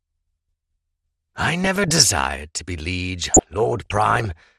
I never desired to be liege, Lord Prime,